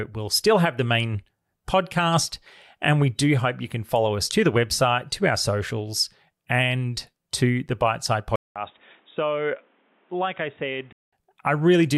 we'll still have the main podcast, and we do hope you can follow us to the website, to our socials, and to the Byteside podcast. So, like I said I really do